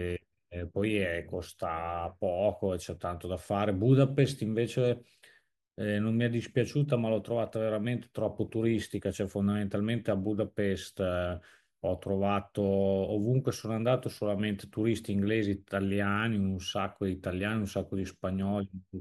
e poi eh, costa poco e c'è tanto da fare. Budapest invece eh, non mi è dispiaciuta, ma l'ho trovata veramente troppo turistica, cioè fondamentalmente a Budapest eh, ho trovato ovunque sono andato solamente turisti inglesi, italiani, un sacco di italiani, un sacco di spagnoli.